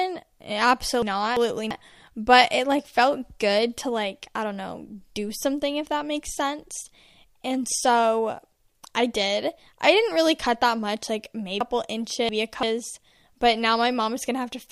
Absolutely not. But it like felt good to like, I don't know, do something if that makes sense. And so I did. I didn't really cut that much, like maybe a couple inches but now my mom is going to have to